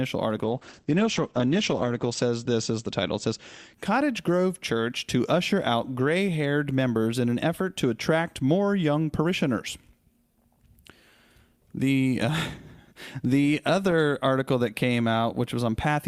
initial article. The initial, initial article says this is the title. It says Cottage Grove Church to usher out gray haired members in an effort to attract more young parishioners. The, uh, the other article that came out, which was on